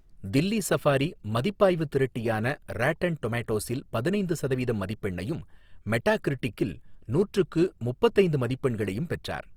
Delhi Safari மதிப்பாய்வு திரட்டியான Rotten டொமெட்டோஸில் பதினைந்து சதவீதம் மதிப்பெண்ணையும், மெட்டாகிரிட்டிக்கில் நூற்றுக்கு முப்பத்தி ஐந்து மதிப்பெண்களையும் பெற்றார்.